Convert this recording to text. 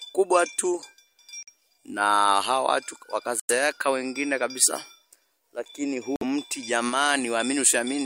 mkubwa tu, na hawa watu wakazeeka wengine kabisa lakini huo mti jamani, waamini usiamini,